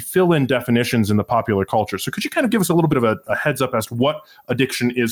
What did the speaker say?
fill in definitions in the popular culture. So, could you kind of give us a little bit of a, a heads up as to what addiction is